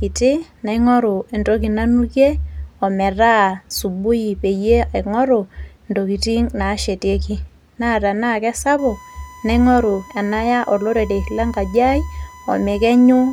kiti naing'oru entoki nanukie ometa subui peyie aing'oru ntokitin nashetieki, naa tena keisapuk naing'oru ena olerere lenkaji ai omekenyu